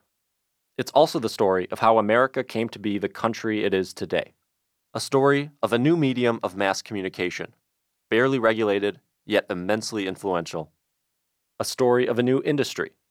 It's also the story of how America came to be the country it is today. A story of a new medium of mass communication, barely regulated, yet immensely influential. A story of a new industry,